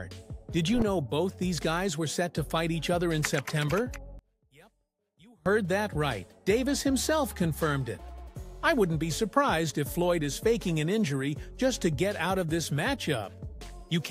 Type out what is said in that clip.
Did you know both these guys were set to fight each other in September? Yep, you heard that right. Davis himself confirmed it. I wouldn't be surprised if Floyd is faking an injury just to get out of this matchup. You